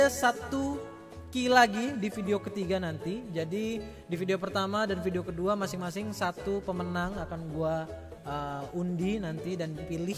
satu key lagi di video ketiga nanti. Jadi di video pertama dan video kedua masing-masing satu pemenang akan gua uh, undi nanti dan pilih